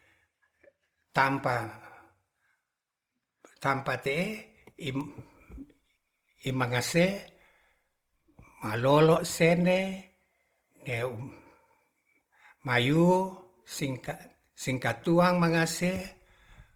tampatampa te'e imangase malolo sene ewu mayu singa-singkat tuang mangase